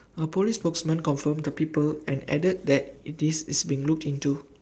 A Police spokesman confirmed the people and added that IT is is being looked into